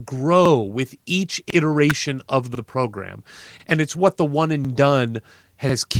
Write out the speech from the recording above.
grow with each iteration of the program. And it's what the one and done has